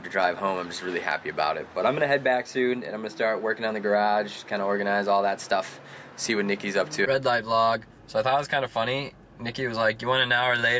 to drive home, I'm just really happy about it. But I'm gonna head back soon, and I'm gonna start working on the garage, kind of organize all that stuff, see what Nikki's up to. Red light vlog. So I thought it was kind of funny. Nikki was like, "You want an hour